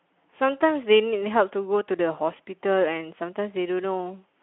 sometimes they need help to go the hospital and sometimes they don't know